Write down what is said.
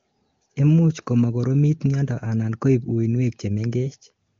imuch komakoromit miando anan koib uinwek chemengech